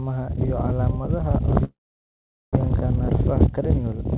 iyo calaamadaha curyaanka neerfaha cranial